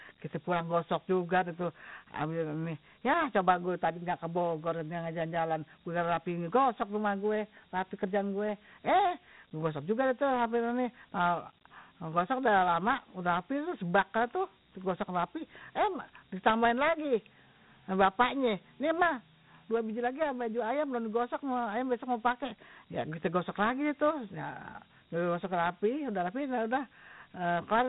pulang ngegosok juga deh tuh ampe nih, yah coba gue tadi engga ke bogor ga jalan jalan udah rapi ngegosok rumah gw rapi kerjaan gw, eh gw gosok juga deh tuh rapiin nih, ngegosok udah lama, udah rapi sebak tuh eh ditambahin lagi ama bapaknye nih ma, dua biji lagi baju ayah belon digosok, ayah besok mao pake, yah kite gosok lagi dah tuh, udah gosok rapi udah dah kelar,